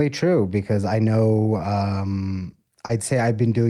true because I know um, I'd say I've been doing